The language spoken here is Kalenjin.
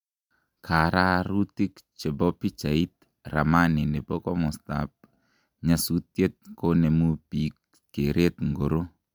Kaararutik che bo pichait, Ramani ne bo komostab nyasutiet konemu bik keret ngoro?